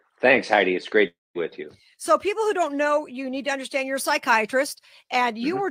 Thanks, Heidi. It's great with you. So, people who don't know, you need to understand you're a psychiatrist and you mm-hmm. were